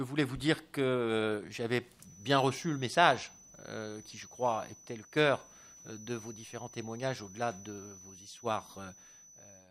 voulais vous dire que j'avais bien reçu le message, qui je crois était le cœur de vos différents témoignages, au-delà de vos histoires